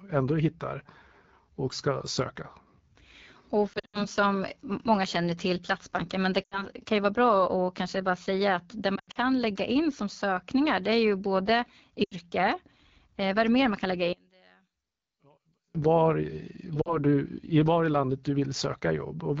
ändå hittar och ska söka. Och för de som, många känner till Platsbanken, men det kan ju vara bra att kanske bara säga att det man kan lägga in som sökningar, det är ju både yrke, eh, vad är det mer man kan lägga in? Det... Ja, var, var du, I var i landet du vill söka jobb och